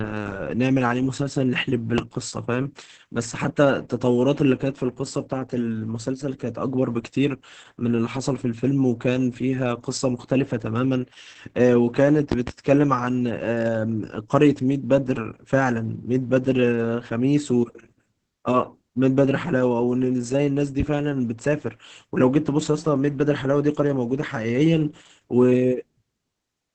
ن- نعمل عليه مسلسل نحلب بالقصه فاهم بس حتى التطورات اللي كانت في القصه بتاعه المسلسل كانت اكبر بكتير من اللي حصل في الفيلم وكان فيها قصه مختلفه تماما آه، وكانت بتتكلم عن آم، قريه ميت بدر فعلا ميت بدر آه، خميس اه ميت بدر حلاوه وان ازاي الناس دي فعلا بتسافر ولو جيت تبص اصلا ميت بدر حلاوه دي قريه موجوده حقيقيا و